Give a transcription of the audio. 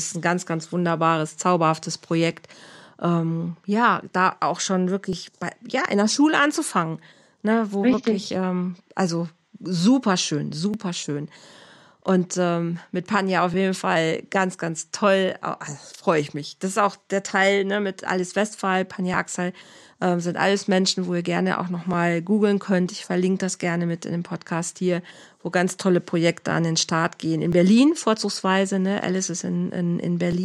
ist ein ganz, ganz wunderbares, zauberhaftes Projekt. Ähm, ja, da auch schon wirklich bei, ja, in der Schule anzufangen. Ne, wo Richtig. wirklich, ähm, also super schön, super schön. Und ähm, mit Panja auf jeden Fall ganz, ganz toll. Also, Freue ich mich. Das ist auch der Teil ne, mit Alice Westphal, Panja Axel. Ähm, sind alles Menschen, wo ihr gerne auch nochmal googeln könnt. Ich verlinke das gerne mit in dem Podcast hier, wo ganz tolle Projekte an den Start gehen. In Berlin vorzugsweise, ne? Alice ist in, in, in Berlin,